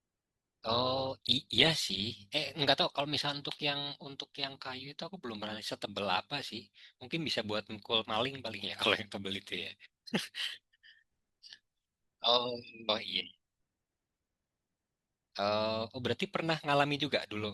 Oh, i- iya sih. Eh, nggak tahu kalau misalnya untuk yang untuk yang kayu itu aku belum pernah riset tebel apa sih. Mungkin bisa buat mukul maling paling ya kalau yang tebel itu ya. Oh, oh iya. Eh, oh berarti pernah ngalami juga dulu